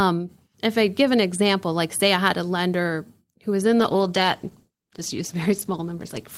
Um, if I give an example, like say I had a lender who was in the old debt just use very small numbers, like for